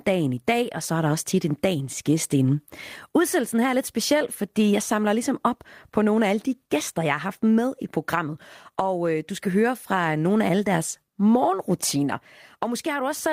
dagen i dag, og så er der også tit en dagens gæst inde. Udsendelsen her er lidt speciel, fordi jeg samler ligesom op på nogle af alle de gæster, jeg har haft med i programmet. Og øh, du skal høre fra nogle af alle deres morgenrutiner. Og måske har du også selv